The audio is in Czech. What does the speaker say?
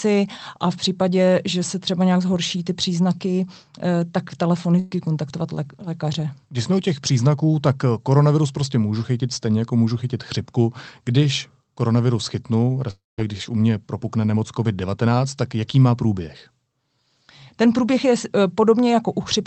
a v případě, že se třeba nějak zhorší ty příznaky, eh, tak telefonicky kontaktovat lékaře. Když jsme u těch příznaků, tak koronavirus prostě můžu chytit stejně, jako můžu chytit chřipku. Když koronavirus chytnu, respektive když u mě propukne nemoc COVID-19, tak jaký má průběh? Ten průběh je podobně jako u